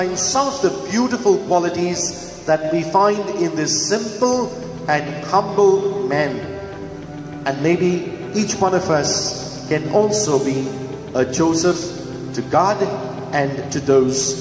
time some of the beautiful qualities that we find in this simple and humble man. And maybe each one of us can also be a Joseph to God and to those